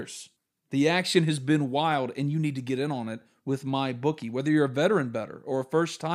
The action has been wild and you need to get in on it with my bookie, whether you're a veteran better or a first